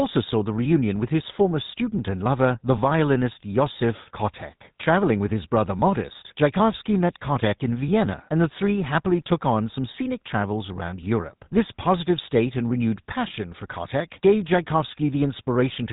also saw the reunion with his former student and lover, the violinist Josef Kotek. Traveling with his brother Modest, Tchaikovsky met Kotek in Vienna, and the three happily took on some scenic travels around Europe. This positive state and renewed passion for Kotek gave Tchaikovsky the inspiration to